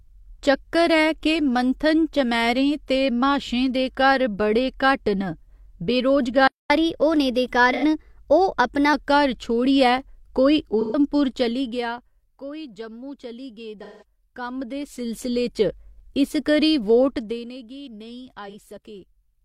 चक्कर ऐ के मंथन चमैरें ते म्हाशें दे घर बडे़े घट्ट न बेरोजगारी होने दे कारण ओह् अपना घर छोड़ियै कोई उधमपुर चली गेआ कोई जम्मू चली गेदा कम्म दे सिलसले च इसकरी वोट देने गी नेईं आई सके